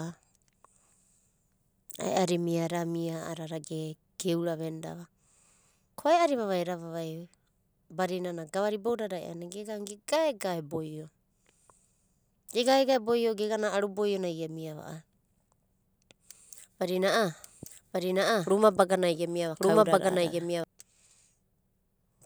ae'adi mia eda mia a'adada geura vendava. Ko ae'adi vavai eda vavaia badinana gavada boudadai a'ana gegan gegaegae boiova, gegaege boiova gegana aru boio nai gemiva. Badina a'a ruma baganai gemiava a'adada kaudada a'adada